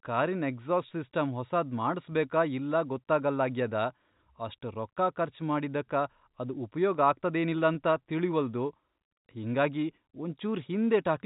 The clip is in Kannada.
ಕಾರಿನ್ ಎಕ್ಸಾಸ್ಟ್ ಸಿಸ್ಟಮ್ ಹೊಸಾದ್ ಮಾಡ್ಸಬೇಕಾ ಇಲ್ಲಾ ಗೊತ್ತಾಗಲ್ಲಾಗ್ಯಾದ, ಅಷ್ಟ್ ರೊಕ್ಕಾ ಖರ್ಚ್ ಮಾಡಿದ್ದಕ್ಕ ಅದ್ ಉಪಯೋಗ್ ಆಗ್ತದೇನಿಲ್ಲಂತ ತಿಳಿವಲ್ದು ಹಿಂಗಾಗಿ ಒಂಚೂರ್ ಹಿಂದೇಟ್ಹಾಕ್ಲಿಕತ್ತಿನಿ.